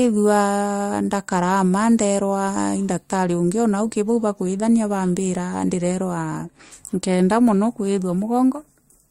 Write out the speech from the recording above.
ndikaithua ndakara ama ndeerwa ii daktari ungi o nau bakaithania baambira ndiraerwa nkeenda mono kuithea mugongo